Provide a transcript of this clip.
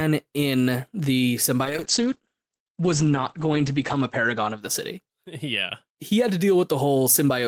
in the symbiote suit was not going to become a paragon of the city yeah. He had to deal with the whole symbiote